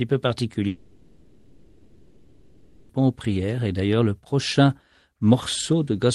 peu particulier. répond aux prières et d'ailleurs le prochain morceau de gospel